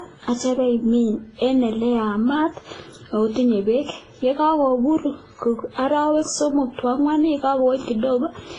atya ibimin eng ye yamat akotinye beek ye kakobur arawek somok to angwan kakoet kidogo